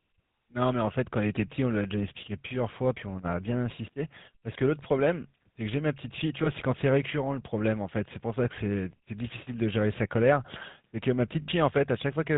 Non, mais en fait, quand il était petit, on lui a déjà expliqué plusieurs fois, puis on a bien insisté. Parce que l'autre problème, c'est que j'ai ma petite fille, tu vois, c'est quand c'est récurrent le problème, en fait. C'est pour ça que c'est c'est difficile de gérer sa colère. C'est que ma petite fille, en fait, à chaque fois qu'elle